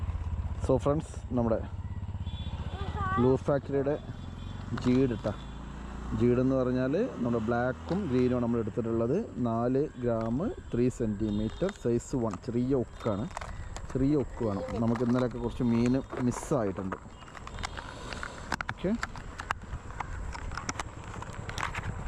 so friends നമ്മുടെ loose ഫാക്ടറിയുടെ ജീടിട്ട ജീടെന്ന് പറഞ്ഞാൽ നമ്മുടെ ബ്ലാക്കും ഗ്രീനും നമ്മൾ എടുത്തിട്ടുള്ളത് നാല് gram three centimetre size one ചെറിയ ഉക്കാണ് ചെറിയ ഉക്ക് വേണം നമുക്ക് ഇന്നലെയൊക്കെ കുറച്ച് മീൻ മിസ്സായിട്ടുണ്ട് ഓക്കെ